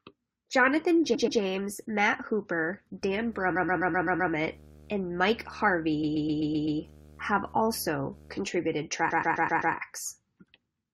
Jonathan James, Matt Hooper, Dan Brummitt and Mike Harvie have also contributed tracks.